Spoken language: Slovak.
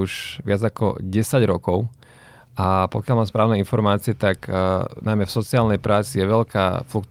už viac ako 10 rokov. A pokiaľ mám správne informácie, tak uh, najmä v sociálnej práci je veľká